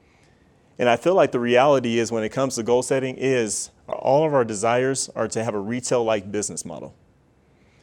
And I feel like the reality is when it comes to goal setting is all of our desires are to have a retail-like business model.